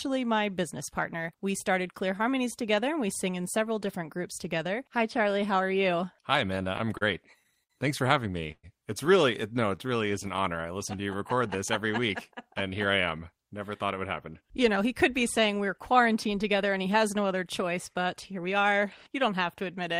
my business partner. We started Clear Harmonies together and we sing in several different groups together. Hi, Charlie. How are you? Hi, Amanda. I'm great. Thanks for having me. It's really, it, no, it really is an honor. I listen to you record this every week, and here I am. Never thought it would happen. You know, he could be saying we're quarantined together and he has no other choice, but here we are. You don't have to admit